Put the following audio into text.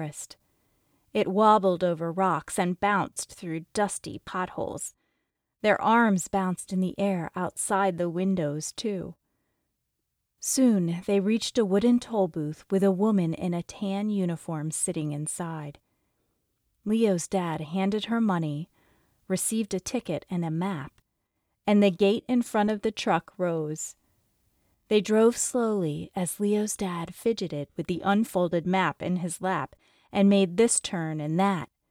forest. It wobbled over rocks and bounced through dusty potholes. Their arms bounced in the air outside the windows, too. Soon they reached a wooden toll booth with a woman in a tan uniform sitting inside. Leo's dad handed her money, received a ticket and a map, and the gate in front of the truck rose. They drove slowly as Leo's dad fidgeted with the unfolded map in his lap and made this turn and that.